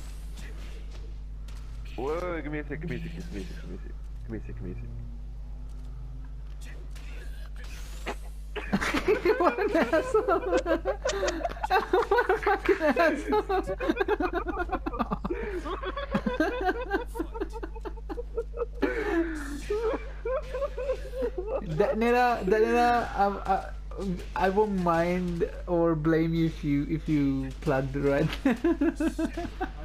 Whoa! give me a sec, give me a sec, give me a sec, give me a sec, give me a sec, give me a sec. what an asshole! what a fucking asshole! That Nera, that Nera, um, uh, I won't mind or blame you if you if you plug the red.